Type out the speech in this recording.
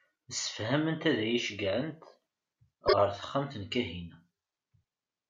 Msefhament ad iyi-ceggɛent ɣer texxamt n Kahina.